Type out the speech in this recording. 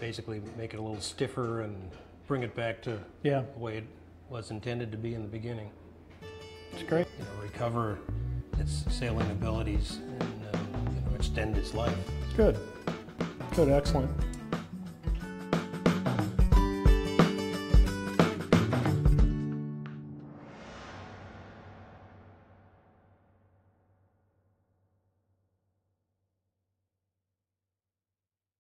basically make it a little stiffer and bring it back to yeah. the way it was intended to be in the beginning. It's great. You know, recover its sailing abilities and uh, you know, extend its life. Good. Good, excellent.